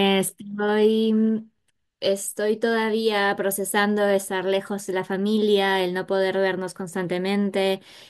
Estoy, mm, estoy todavía procesando estar lejos de la familia, el no poder vernos constantemente,